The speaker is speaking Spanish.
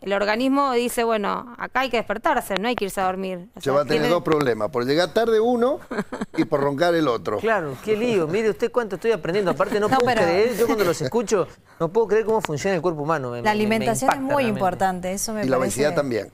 el organismo dice, bueno, acá hay que despertarse, no hay que irse a dormir. Se va a tener dos problemas, por llegar tarde uno y por roncar el otro. Claro, qué lío. Mire usted cuánto estoy aprendiendo. Aparte no, puedo creer, yo cuando los escucho, no puedo creer cómo funciona el cuerpo humano. la alimentación es muy importante, eso me y la obesidad también.